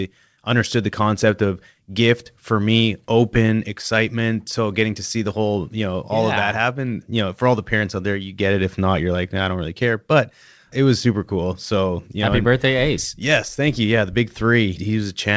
understood the concept of gift for me, open, excitement. So getting to see the whole, you know, all yeah. of that happen, you know, for all the parents out there, you get it. If not, you're like, nah, I don't really care. But it was super cool. So, you know, happy and, birthday, Ace. Yes. Thank you. Yeah. The big three. He was a champ.